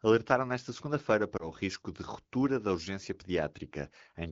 alertaram nesta segunda-feira para risco de ruptura da urgência pediátrica, em